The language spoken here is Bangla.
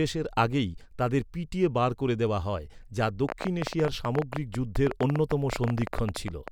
প্রবেশের আগেই তাদের পিটিয়ে বার করে দেওয়া হয়, যা দক্ষিণ এশিয়ার সামগ্রিক যুদ্ধের অন্যতম সন্ধিক্ষণ ছিল।